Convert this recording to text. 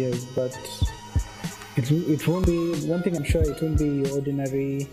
years, but it, it won't be one thing i'm sure it won't be ordinary